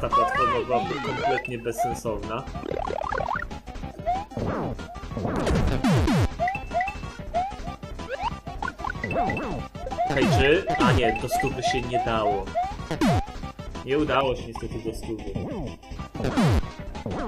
platforma była kompletnie bezsensowna. Hejczy? A nie, do stówy się nie dało. Nie udało się niestety do stówy.